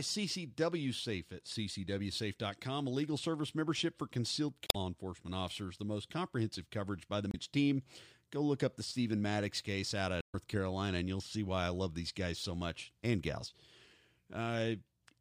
CCW Safe at ccwsafe.com, a legal service membership for concealed law enforcement officers. The most comprehensive coverage by the experienced team. Go look up the Stephen Maddox case out of North Carolina, and you'll see why I love these guys so much and gals. Uh,